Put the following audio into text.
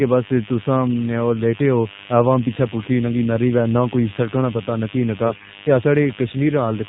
کہ بس توں ساڈے نیولے ٹے ہو عوام پچھلے بھکھے ناں ماری اوہ ناں کوئی سرکار نہ پتہ نہ کیہڑی نہ کیا یہ ساڑھے کشمیر نال دیکھو